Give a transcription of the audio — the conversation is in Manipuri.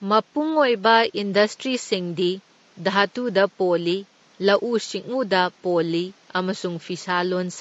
ꯃꯄꯨꯡ ꯑꯣꯏꯕ ꯏꯟꯗꯁꯇ꯭ꯔꯤꯁꯤꯡꯗꯤ ꯙꯥꯇꯨꯗꯥ ꯄꯣꯜꯂꯤ, ꯂꯧꯎ ꯁꯤꯡꯎꯗ ꯄꯣꯜꯂꯤ ꯑꯃꯁꯨꯡ ꯐꯤꯁꯥ ꯂꯣꯟꯁꯥꯗꯥ